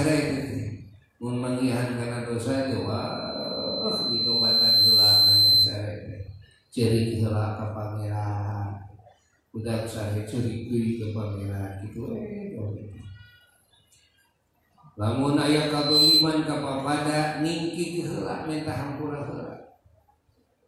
sare mun mangihan kana dosa ge wah ditobatan heula namanya sare teh. Ciri heula ka pangeran. Udah sare ciri deui ke pangeran kitu eh. Gitu. Lamun aya kagoliman kapapada ningki heula minta hampura heula.